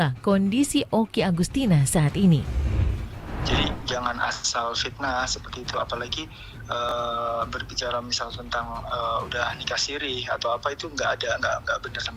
pula kondisi Oki Agustina saat ini? jangan asal fitnah seperti itu apalagi uh, berbicara misal tentang uh, udah nikah siri atau apa itu nggak ada nggak nggak benar sama